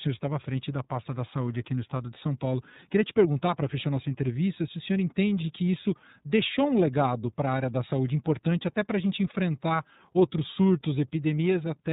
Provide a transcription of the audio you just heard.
senhor estava à frente da pasta da saúde aqui no estado de São Paulo. Queria te perguntar, para fechar nossa entrevista, se o senhor entende que isso deixou um legado para a área da saúde importante, até para a gente enfrentar outros surtos, epidemias, até